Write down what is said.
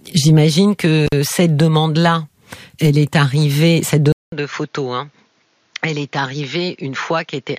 j'imagine que cette demande-là, elle est arrivée, cette demande de photo, hein, elle est arrivée une fois qu'était